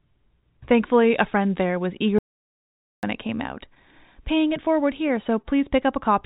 Thankfully, a friend there was eager when it came out. Paying it forward here, so please pick up a copy,